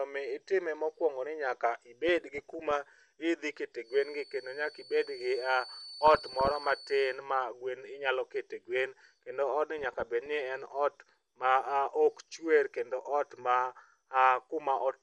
mi itime mokuongo ni nyaka ibed gi kuma idhi kete gwengi kendo nyaka ibed gi ot moro matin ma gwen inyalo kete gwen kendo odni nyaka bed ni en ot ma ok chwer kendo ot man kuma